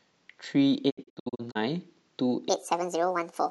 three eight two nine two eight seven zero one four